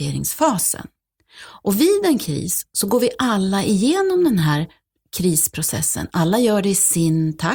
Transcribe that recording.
Och vid en kris så går vi alla igenom den här krisprocessen. Alla gör det i sin